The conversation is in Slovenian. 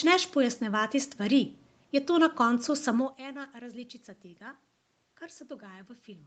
začneš pojasnjevati stvari, je to na koncu samo ena različica tega, kar se dogaja v filmu.